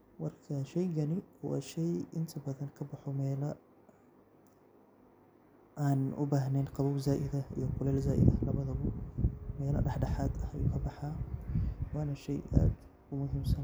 marka sheygani waa shey inta badan kaboxo mela an ubahneyn qabow zaaid ah iyo kulleyl zaaid ah labada bo mela dhaxdhaxad ah u kabaxaa wana shey aad u muhiimsan